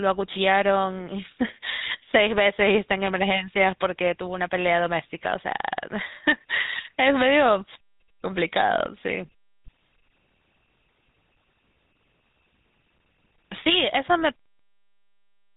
lo acuchillaron seis veces y está en emergencias porque tuvo una pelea doméstica, o sea. Es medio complicado, sí. Sí, eso me pasó. O sea,